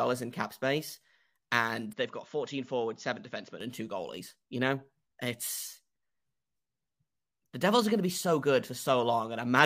dollars in cap space, and they've got fourteen forward, seven defensemen, and two goalies. You know, it's the Devils are going to be so good for so long, and I'm mad